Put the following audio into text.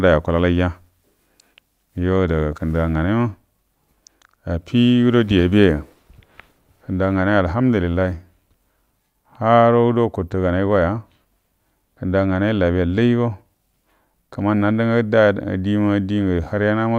dai akulalya yo adaga kunduga nganaima affido di abiya ya kunduga nganar alhamdulillah ha rodo kutu ganai goya kunduga nganai labiyallaigo kumani nandu nga dima dingu lanenama